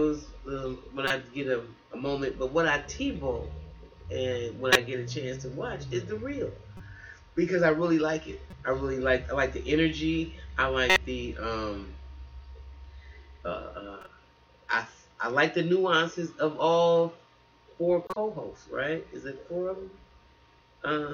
those um, when I get a, a moment. But what I T-bone and when I get a chance to watch is the real, because I really like it. I really like I like the energy. I like the um. Uh, uh, I I like the nuances of all four co-hosts. Right? Is it four of them? Uh,